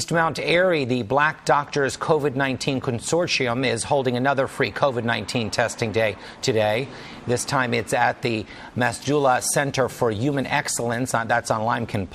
Mount Airy, the Black Doctors COVID 19 Consortium is holding another free COVID 19 testing day today. This time it's at the Masjidullah Center for Human Excellence, uh, that's on Limekiln